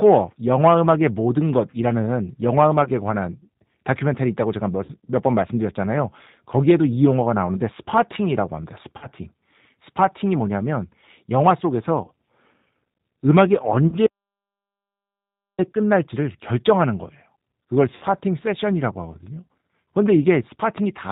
영화음악의 모든 것이라는 영화음악에 관한 다큐멘터리 있다고 제가 몇 번 말씀드렸잖아요. 거기에도 이 용어가 나오는데 스파팅이라고 합니다. 스파팅. 스파팅이 뭐냐면 영화 속에서 음악이 언제 끝날지를 결정하는 거예요. 그걸 스파팅 세션이라고 하거든요. 근데 이게 스파팅이 다